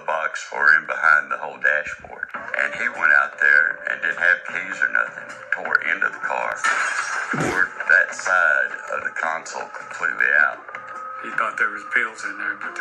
box or in behind the whole dashboard. And he went out there and didn't have keys or nothing, tore into the car, tore that side of the console completely out. He thought there was pills in there, but